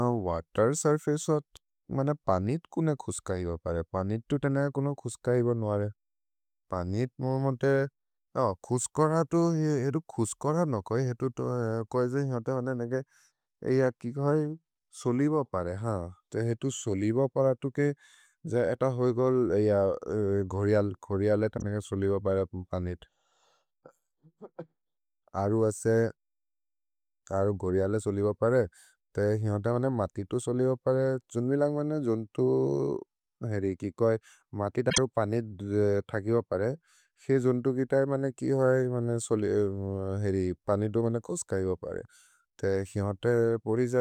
वतेर् सुर्फचे अत् मन पनित् कुन खुस्कैब परे?। पनित् तुतेन कुन खुस्कैब नोअरे?। पनित् मोमन्ते अ, खुस्कर तु हेतु खुस्कर नोकोए हेतु तो कोए हेरते मने नेगे सोलिब परे, ह हेतु सोलिब पर तुके जेत होइ गोल् घोरिअल् घोरिअले तनेग सोलिब परे पनित् अरु असे अरु घोरिअले सोलिब परे ते हिनत मने मतितु सोलिब परे छुन्बिलन्ग् मने जन्तु हेरि कि कोए मतित अरु पनित् थकिब परे खे जन्तु कित मने कि होइ मने सोलिब हेरि पनितु मने खुस्कैब परे ते हिनत पोरि जै